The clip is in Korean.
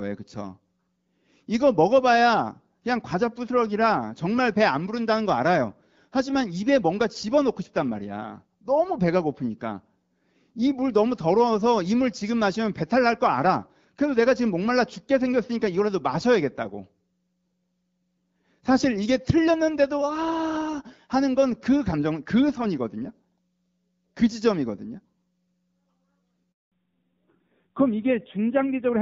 거예요. 그쵸? 이거 먹어봐야 그냥 과자 부스러기라 정말 배 안 부른다는 거 알아요. 하지만 입에 뭔가 집어넣고 싶단 말이야. 너무 배가 고프니까. 이 물 너무 더러워서 이 물 지금 마시면 배탈 날 거 알아. 그래도 내가 지금 목말라 죽게 생겼으니까 이거라도 마셔야겠다고. 사실 이게 틀렸는데도 아 하는 건 그 감정, 그 선이거든요. 그 지점이거든요. 그럼 이게 중장기적으로